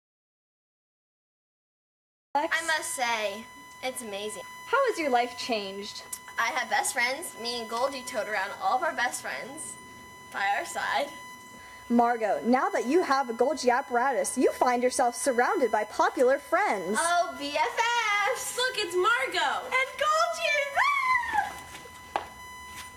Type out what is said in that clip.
life complex? I must say, it's amazing. How has your life changed? I have best friends. Me and Golgi tote around all of our best friends by our side. Margot, now that you have a Golgi apparatus, you find yourself surrounded by popular friends. Oh, BFFs! Look, it's Margot! And Golgi! Ah!